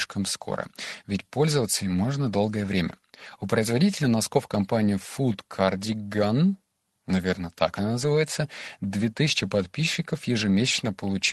скоро. Ведь пользоваться им можно долгое время. У производителя носков компании Food Cardigan наверное, так она называется, 2000 подписчиков, ежемесячно получивших